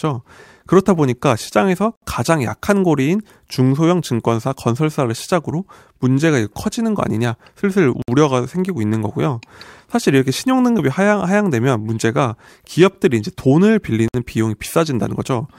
거죠. 그렇다 보니까 시장에서 가장 약한 고리인 중소형 증권사, 건설사를 시작으로 문제가 커지는 거 아니냐 슬슬 우려가 생기고 있는 거고요. 사실 이렇게 신용등급이 하향, 하향되면 문제가 기업들이 이제 돈을 빌리는 비용이 비싸진다는 거죠.